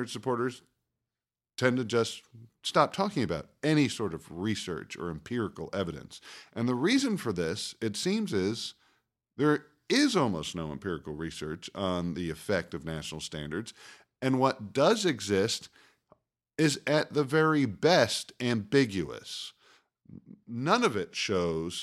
supporters tend to just stop talking about any sort of research or empirical evidence. And the reason for this, it seems, is there is almost no empirical research on the effect of national standards. And what does exist is at the very best ambiguous. None of it shows